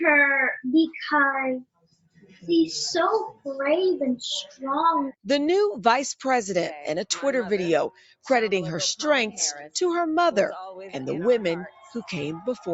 her because He's so brave and strong. The new vice president in a Twitter video crediting her strengths to her mother and the women who came before